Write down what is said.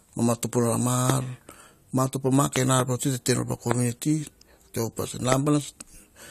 mamato a ma ar. Matopo a ma kain a to tenor pa community. Te upas, nabana